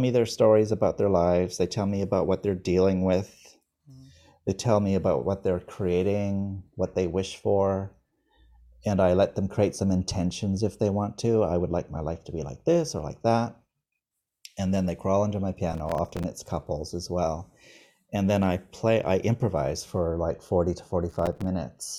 me their stories about their lives. They tell me about what they're dealing with. Mm-hmm. They tell me about what they're creating, what they wish for. And I let them create some intentions if they want to. I would like my life to be like this or like that. And then they crawl under my piano. Often it's couples as well. And then I play, I improvise for like 40 to 45 minutes.